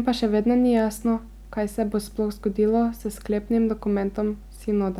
pa še vedno ni jasno, kaj se bo sploh zgodilo s sklepnim dokumentom sinode.